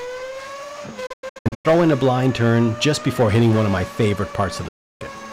and throw in a blind turn just before hitting one of my favorite parts of the